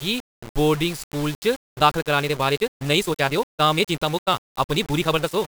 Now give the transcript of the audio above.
Boarding school च दाखल कराने दे बारे च नेईं सोचा दे ओ, तां मिगी चिंतामुक्त आं। अपनी बुरी खबर दस्सो।